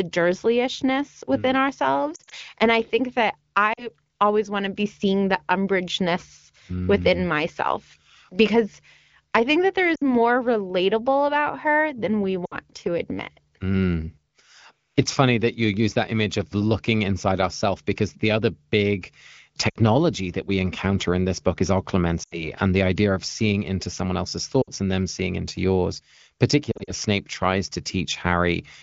Dursleyishness within mm. ourselves. And I think that I always want to be seeing the Umbridgeness mm. within myself because I think that there is more relatable about her than we mm. want to admit. Mm. It's funny that you use that image of looking inside ourselves because the other big technology that we encounter in this book is occlumency and the idea of seeing into someone else's thoughts and them seeing into yours, particularly as Snape tries to teach Harry